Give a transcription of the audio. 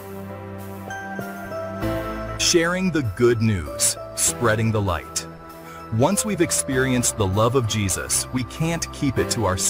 Sharing the good news, spreading the light. Once we've experienced the love of Jesus, we can't keep it to